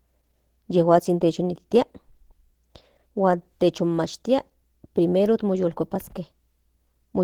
techonititia huan techommati pero primero techonyiulkuepaske